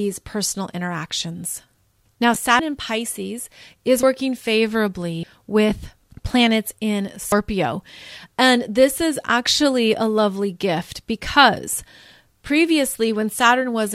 these personal interactions. Now, Saturn in Pisces is working favorably with planets in Scorpio. And this is actually a lovely gift because previously, when Saturn was